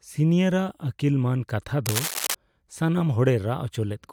senior ᱟᱜ ᱟᱹᱠᱤᱞᱢᱟᱹᱱ ᱠᱛᱷᱟ ᱫᱚ ᱥᱟᱱᱟᱢ ᱦᱚᱲᱮ ᱨᱟᱜ ᱦᱚᱪᱚ ᱞᱮᱫ